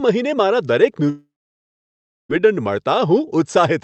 મહિને મારા દરેક ડિવિડન્ડ મળતાં હું ઉત્સાહિત